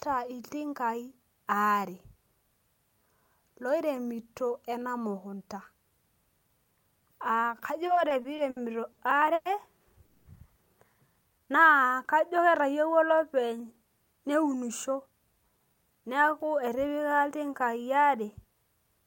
iltinkai aare loiremito ena mukunta akajo ore piremito aare naa kajo ketayiewua olopeny neunisho niaku etipika iltinkai aare